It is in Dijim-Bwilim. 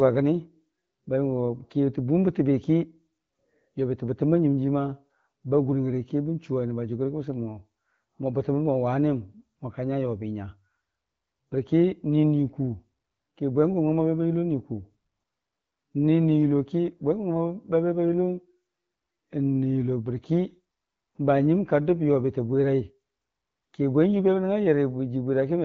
gəni ba yənigo kitə bun bətəbiki yobitə bətənibajiima ba gungəri kibən chu anəbbajʊgʊr ki bənsʊwe mo bətəm bam mo ka nya yobi nya bərki ni n'niiku ki bwengʊ n'gə n'gəbabe ba yun niiku, ni n'nyuloki bwengʊ ba yulon niyulo bərki bahanjiim ka dəb yobitə bwirai, ki bwenjiiyu bəbəbə nəngnga yari wajii bwirai kimeba